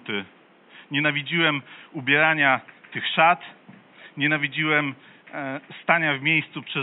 Nienawidziłem ubierania tych szat, nienawidziłem e, stania w miejscu przez